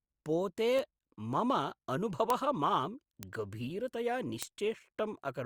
पोते मम अनुभवः मां गभीरतया निश्चेष्टम्